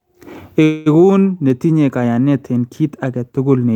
Ikun netinye kayaneet en kit ake tukul ne